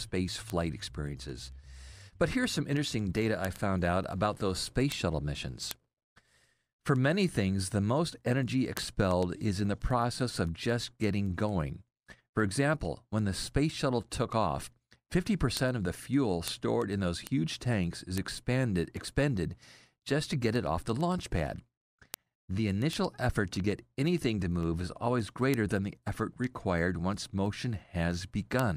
space flight experiences. But here's some interesting data I found out about those space shuttle missions. For many things, the most energy expelled is in the process of just getting going. For example, when the space shuttle took off, 50% of the fuel stored in those huge tanks is expanded, expended just to get it off the launch pad. The initial effort to get anything to move is always greater than the effort required once motion has begun.